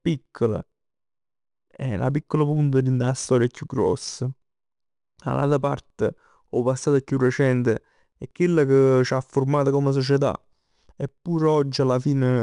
piccolo. Eh è 'na piccola punta dint 'a storia chiù gross. 'A l'ata parte 'o passato chiù recente è chell che c' ha formato come società. E pure oggi alla fine